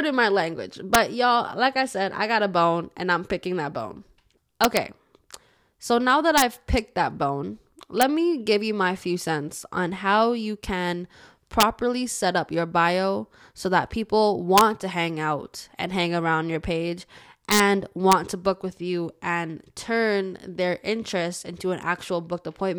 my language, but y'all, like I said, I got a bone and I'm picking that bone. Okay. So now that I've picked that bone, let me give you my few cents on how you can properly set up your bio so that people want to hang out and hang around your page and want to book with you and turn their interest into an actual booked appointment